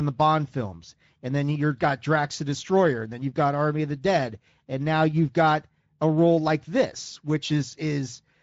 in the Bond films, and then you've got Drax the Destroyer, and then you've got Army of the Dead, and now you've got a role like this, which is is